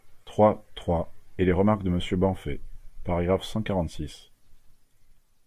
(trois, trois), et les remarques de Monsieur Benfey (§ cent quarante-six).